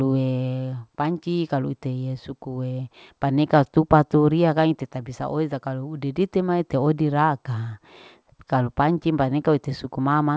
kalue panci kalu iteye sukue paneka tupatu riya kai ite tabisa kalu udidite ma teodi raka, kalu panci paneka ite suku ma